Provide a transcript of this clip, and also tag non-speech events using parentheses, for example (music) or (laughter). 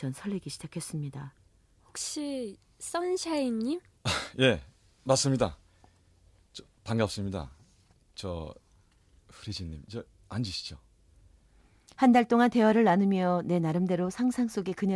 전 설레기 시작했습니다. 혹시 선샤인님? (laughs) 예, 맞습니다. 저, 반갑습니다. 저 프리진님, 저 앉으시죠. 한 달 동안 대화를 나누며 내 나름대로 상상 속의 그녀를